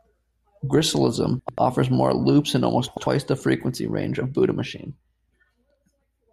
Gristleism offers more loops and almost twice the frequency range of the Buddha Machine.